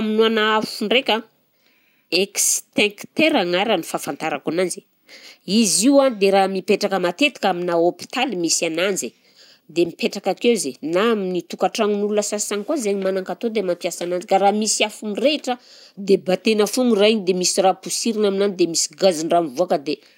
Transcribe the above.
Famonoana afo ndraika, extincteur agnarany fahafantarako ananzy, izy io a dia raha mipetraka matetika aminà hôpitaly misy ananjy dia mipetraka akeo izy, na amin'ny tokantragnon'olona sasany koa zaigny manan-katao dia mampiasa ananjy, ka raha misy afo mirehitra, dia bataina foagna raha igny dia misy raha posirina aminany dia misy gazin-draha mivoaka dia